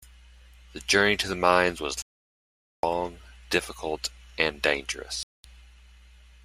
The journey to the mines was long, difficult and dangerous.